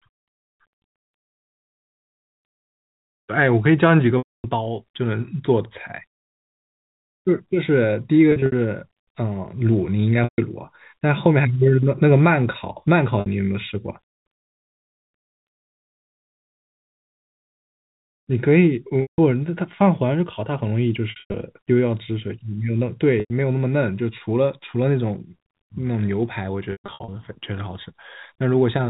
哎，我可以教你几个刀就能做的菜。就是就是第一个就是嗯卤，你应该卤啊。但是后面还不是那那个慢烤，慢烤你有没有试过？你可以，嗯，不，那它放火上去烤，它很容易就是丢掉汁水，没有那，对，没有那么嫩。就除了除了那种那种牛排，我觉得烤的确实好吃。那如果像